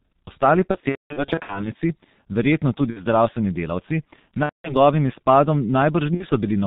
Ostali pacienti v čakalnici, verjetno tudi zdravstveni delavci, njegovim izpadom najbrž niso bili